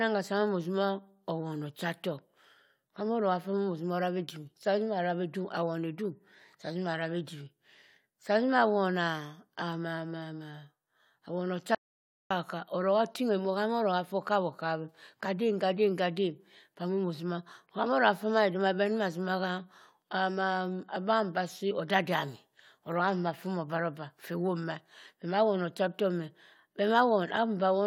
noh muh mutimo owoni ocha. Tokk ahamoragha sah amah ariwe ediwe sah meh arawe ediwe sah ama awon ucha oka atimeh moh ahamoh oragha fuh okap oh kaden kaden kaden mah mah utueh utima ohamu aragha feh atima abenba aso odamme oragha fuh fumoh oboro obre fewuma beh awon ocha attok meh abhe bah awon mah awon